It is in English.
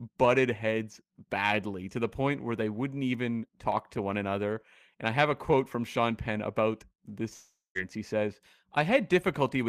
butted heads badly to the point where they wouldn't even talk to one another. And I have a quote from Sean Penn about this experience. He says, I had difficulty